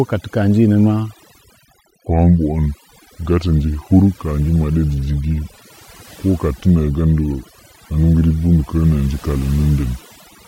ka ha njinə maa kwaamboəm gatə ti madya jyigi, ko ka tɨnəəgən hin nggɨr bunodəə ndocha lənə dɨn